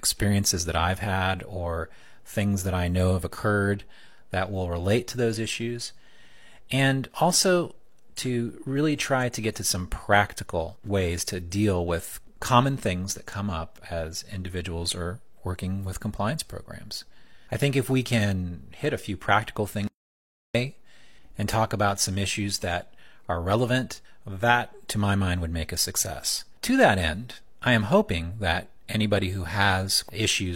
experiences that I've had or things that I know have occurred that will relate to those issues, and also to really try to get to some practical ways to deal with common things that come up as individuals are working with compliance programs. I think if we can hit a few practical things way and talk about some issues that are relevant, that to my mind would make a success. To that end, I am hoping that anybody who has issues